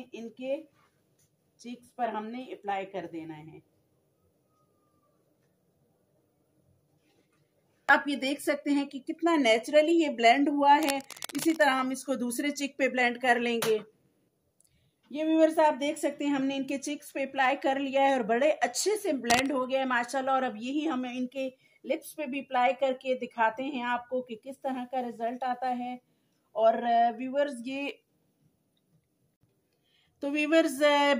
इनके चिक्स पर हमने अप्लाई कर देना है आप ये देख सकते हैं कि कितना नेचुरली ये ब्लेंड हुआ है इसी तरह हम इसको दूसरे चिक पे ब्लेंड कर लेंगे ये व्यूवर्स आप देख सकते हैं हमने इनके चिक्स पे अप्लाई कर लिया है और बड़े अच्छे से ब्लेंड हो गया है माशाल्लाह और अब यही हम इनके लिप्स पे भी अप्लाई करके दिखाते हैं आपको कि किस तरह का रिजल्ट आता है और व्यूवर्स ये तो व्यूवर्स